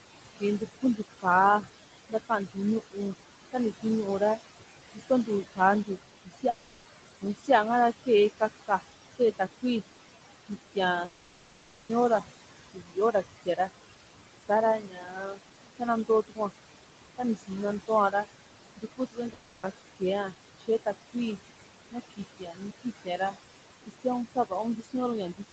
ki ntukuntiu ka´a ntatantiu ñu´u tani tii´n ñu´u ra tisontiu ka´a ntiu kiti sí´a kara kee ka´ka kee takui kitia hora uvi hora kitia ra sa´ra ña sa nantoo tukua tani sinu nanto´ara ntukutukue inka kee´a tya´e takui na kítia ní kítia´ra kisia´un sava´un ntisi´u taru ña ntisi nakuia